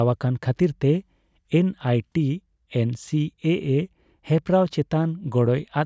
ᱟᱠᱟᱱ ᱠᱷᱟᱹᱛᱤᱨ ᱛᱮ ᱮᱱᱟᱭᱴᱤ ᱮᱱᱥᱤᱮᱮ ᱦᱮᱯᱨᱟᱣ ᱪᱮᱛᱟᱱ ᱜᱚᱲᱚᱭ ᱟᱫ